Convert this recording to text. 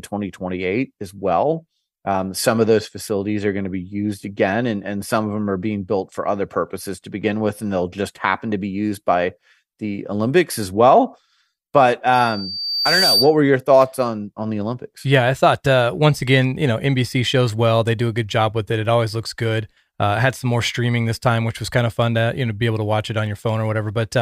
2028 as well. Um, some of those facilities are going to be used again, and, and some of them are being built for other purposes to begin with, and they'll just happen to be used by the Olympics as well. But um, I don't know. What were your thoughts on on the Olympics? Yeah, I thought uh, once again, you know, NBC shows well. They do a good job with it. It always looks good. Uh, had some more streaming this time, which was kind of fun to you know be able to watch it on your phone or whatever. But